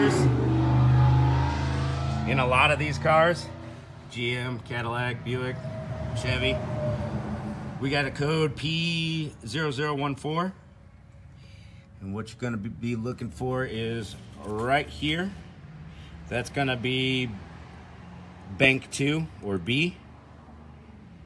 in a lot of these cars. GM, Cadillac, Buick, Chevy. We got a code P0014. And what you're gonna be looking for is right here. That's gonna be bank two or B